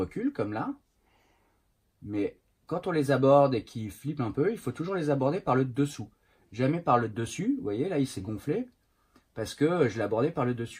recul, comme là. Mais quand on les aborde et qu'ils flippent un peu, il faut toujours les aborder par le dessous. Jamais par le dessus. Vous voyez, là, il s'est gonflé parce que je l'abordais par le dessus.